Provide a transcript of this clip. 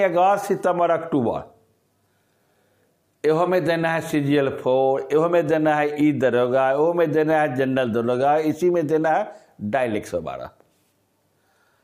अगस्त सितंबर अक्टूबर एहो में देना है सी जी एल फोर एहो में देना है ई दरोगा एहो में देना है जनरल दरोगा इसी में देना है डायल एक सौ बारह